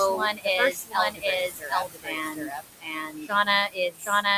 So the first one is elderberry syrup, and Shauna is